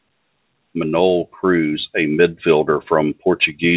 Manoel Cruz, a midfielder from Portuguesa